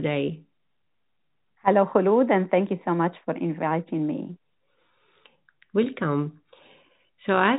today. Hello, Khulud, and thank you so much for inviting me. Welcome. So, as